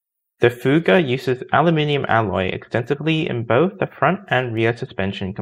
The Fuga uses aluminum alloy extensively in both the front and rear suspension